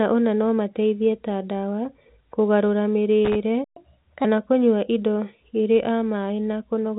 ũna no mateithie, ta ndawa, kũgarũra mĩrĩĩre kana kũnyua indo irĩ a maĩ na kũnogora